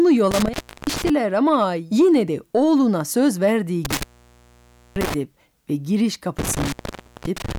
yolamaya çalıştılar ama yine de oğluna söz verdiği edip ve giriş kapısından